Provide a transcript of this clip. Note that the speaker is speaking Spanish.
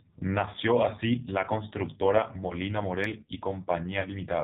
Nació así la constructora Molina Morel y Cía Ltda.